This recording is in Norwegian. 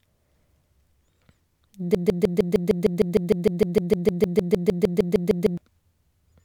Det